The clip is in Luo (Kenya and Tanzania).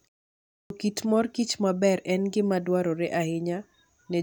kit mor kich maber en gima dwarore ahinya ne